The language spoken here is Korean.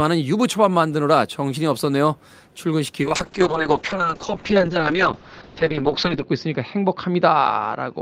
좋아하는 유부초밥 만드느라 정신이 없었네요. 출근시키고 학교 보내고 편안한 커피 한잔하며 테디 목소리 듣고 있으니까 행복합니다. 라고